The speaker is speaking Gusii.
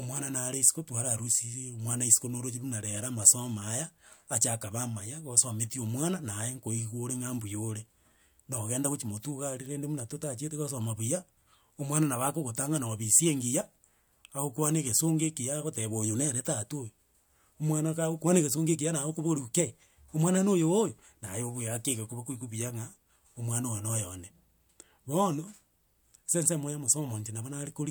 Omwana nare isiko twararusiaaa omwana isiko noroche buna rero amasomo aya, acha akaba amaya gosometi omwana, naye nkoigwa ore ng'a mbuyore nogenda gochia motwe iga aria rende buna totachiete gosoma buya, omwana nabo agogotang'ana obisi engiya, agokwana egesongo ekiya agoteba oyo nere tata oyo. Omwana kagokwana egesongo ekiya naye okoboriwa kei, omwana no yoo oyo, naye ogoeaka egekuba kwaigwa buya ng'a omwana oyo noyone. Bono, ase ensemo ya masomo inche nabo nare